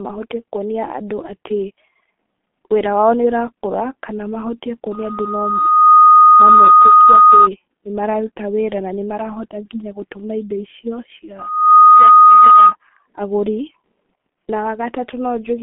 mahote kwonia andũ atĩ wĩra wao nĩ ũrakũra, kana mahote kwonia andũ atĩ no mametĩkie atĩ nĩmararuta wĩra, na nĩ marahota nginya gũtũma indo icio cia, cigakinyĩra agũri, na wagatatũ no njuge